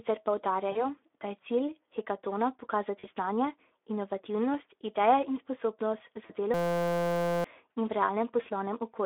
sicer poudarjajo, da je cilj hekatona pokazati znanje, inovativnost, ideje in sposobnost delo in v realnem poslovnem